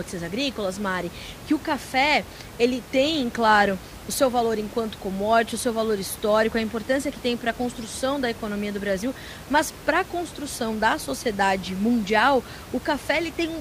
Notícias Agrícolas, Mari, que o café, ele tem, claro, o seu valor enquanto commodity, o seu valor histórico, a importância que tem para a construção da economia do Brasil, mas para a construção da sociedade mundial, o café ele tem um